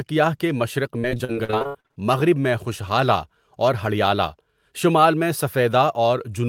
چکیاہ کے مشرق میں جَنگلاں، مغرب میں خوشحالہ اور ہڑیالہ، شمال میں سفیدہ اور